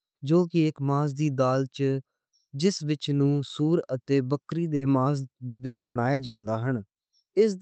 جو کہ اک ماس دی ڈِش ہے جس وِچ سور تے بکری دے ماس نال بنائیا جاندا ہے۔ اس